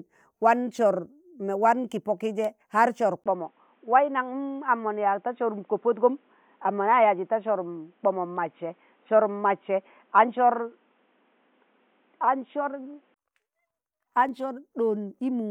wan sor wanki poki je wan ki poki je har sor kpomo, wai nangum am mon yaag da sorum kopodgom am ma ya yazi ta sorum kpomo mad se, sorum maj se ansor ansor, ansor ɗoon imu